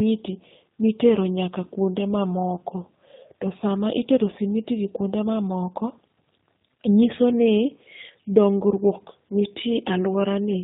simiti ma itero nyaka kuonde mamoko. To sama itero simiti gi kuonde mamoko, nyiso ni dongruok nitie e alworani,